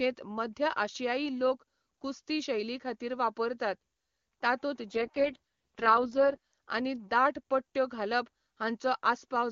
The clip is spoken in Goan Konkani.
मध्य आशियाई लोक कुस्ती शैलीखातीर वापरतात, तातूंत जॅकेट, ट्राउझर आनी दाट पट्ट्यो घालप हांचो आस्पाव